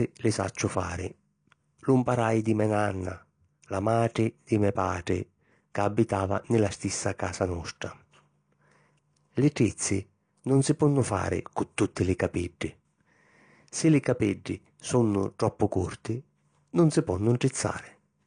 li sacciu fari. Lu mparai di me nanna, la matri di me patri, ca abbitava nni la stissa casa nostra. Li trizzi nun si ponnu fari cu tutti li capiddi; si li capiddi sunnu troppu curti, nun si ponnu ntrizzari.